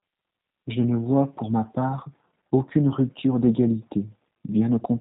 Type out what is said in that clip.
Je ne vois, pour ma part, aucune rupture d’égalité, bien au